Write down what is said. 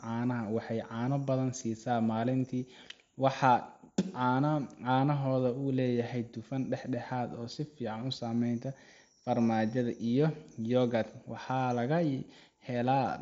caanaha Waxay caano badan sisa malinti waxa canahoda uu leyahay daxdaxad oo si fican usamenta farmajada iyo yogurt waxa laga hela